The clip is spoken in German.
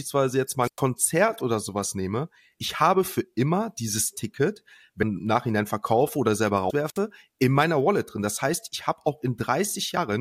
beispielsweise jetzt mal Konzert oder sowas nehme, ich habe für immer dieses Ticket, wenn im Nachhinein verkaufe oder selber rauswerfe, in meiner Wallet drin. Das heißt, ich habe auch in 30 Jahren